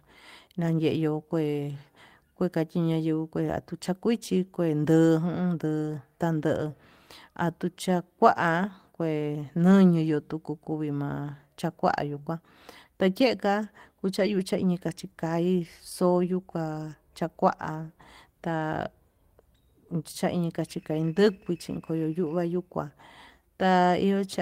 nayeyu kue, kue kachiña yenguó kue tachuchia ndakuichi kue nduku jun nduu tando atuu chakua kué ñoño notuku kuvii ma'a, chakuayu kua tayeka kuchaiñi chaye tai xoyuu kuá chakua ta chaiñi kuan nduku kui chikoyo yuu yu kua, taio